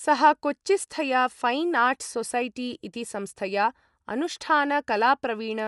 सः कोच्चिस्थया ऴैन् आर्ट् सोसैटी इति संस्थया अनुष्ठानकलाप्रवीण